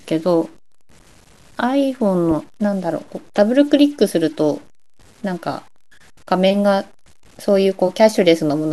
けど、iPhone の、なんだろう、こうダブルクリックすると、なんか画面が、そういうこうキャッシュレスのもの